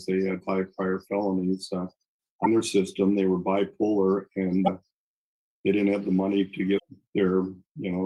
they had five prior felonies uh, on their system. They were bipolar and uh, they didn't have the money to get their, you know,